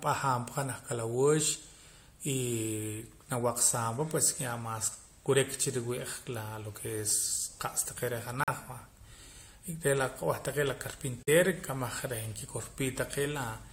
nap'ajaam pa janaj kalawux y nawaqsaa pa pues ya mas kurik cha nriwii' qa la lo ke es qa'sa taqee' reh janaj va reh la qa'b'eh taqee' la carpintero nkamaj reh nkikorpii taqee' laa